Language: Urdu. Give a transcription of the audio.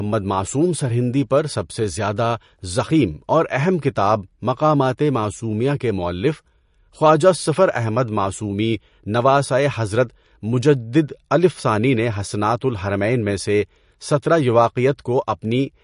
محمد معصوم سرہندی پر سب سے زیادہ ضخیم اور اہم کتاب مقامات معصومیہ کے مؤلف خواجہ صفر احمد معصومی نواسۂ حضرت مجدد الف ثانی نے حسنات الحرمین میں سے سترہ یواقیت کو اپنی